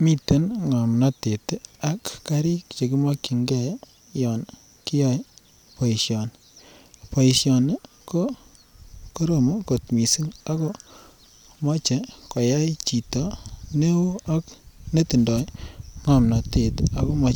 Miten ngomnatet ak karik che kimokyinge yon kiyoe boisioni. Boisioni ko korom kot mising ak komo che keyai chito neo ak netindoi ngomnatet ak komachoto